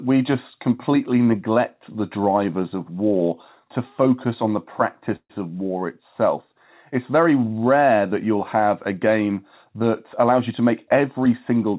we just completely neglect the drivers of war to focus on the practice of war itself? It's very rare that you'll have a game that allows you to make every single